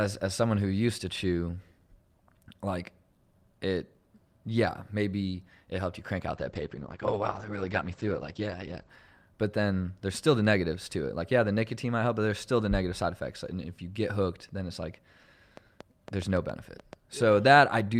as as someone who used to chew like it yeah, maybe it helped you crank out that paper and you're like, oh wow, that really got me through it. Like, yeah, yeah. But then there's still the negatives to it. Like, yeah, the nicotine might help, but there's still the negative side effects. And if you get hooked, then it's like there's no benefit. So that I do